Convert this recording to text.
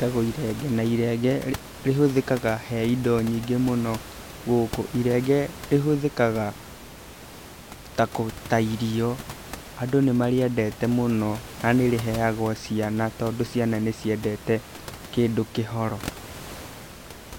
wĩtagwo irenge na irenge rĩhũthĩkaga he indo nyingĩ mũno gũkũ. Irenge rĩhũthĩkaga ta irio, andũ nĩ marĩendete mũno na nĩ rĩheagwo ciana tondũ ciana nĩ ciendete kĩndũ kĩhoro.